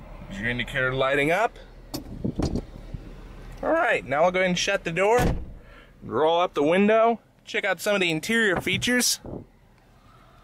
your indicator lighting up? All right, now I'll go ahead and shut the door, roll up the window, check out some of the interior features.